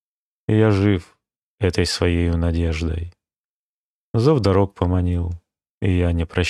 И я жив этой своей надеждой. Зов дорог поманил, и я, не